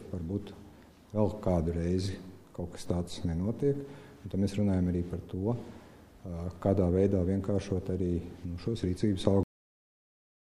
varbūt vēl kādu reizi kaut kas tāds nenotiek. Un tad mēs runājam arī par to, kādā veidā vienkāršot arī nu, šos rīcības